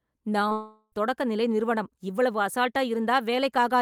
நாம தொடக்க நிலை நிறுவனம். இவ்வளவு அசால்ட்டா இருந்த வேலைக்கு ஆகாது.